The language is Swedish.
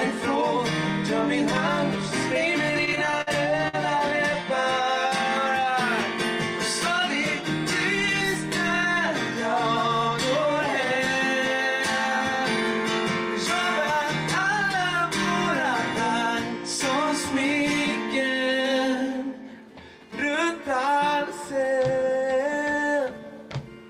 härifrån Ta min hand